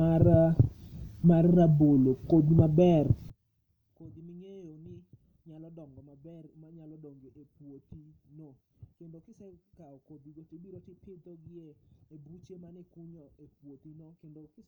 mar rabolo, kodhi maber. Kodhi ming'eyo ni nyalo dongo maber manyalo dongo e puothino. Kendo kisekawo kodhigo tibiro tipidhogi e buche mane ikunyo e puothino. Kendo